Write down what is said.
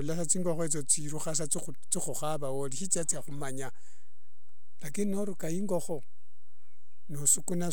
olotsa thirukhasa thikhuhava woli sikira nthiahumanya lakini norukaa ingokho nosukuna